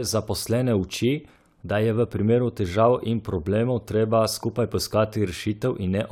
zaposlene uči, da je v primeru težav in problemov treba skupaj poiskati rešitev in ne